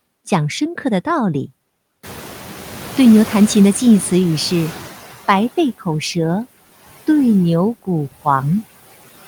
讲深刻的道理。对牛弹琴的近义词语是白费口舌。对牛鼓簧，